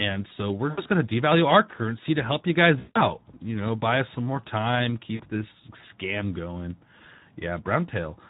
And so we're just going to devalue our currency to help you guys out. You know, buy us some more time, keep this scam going. Yeah, Browntail.